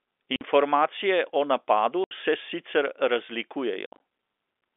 Informacije o napadu se sicer razlikujejo.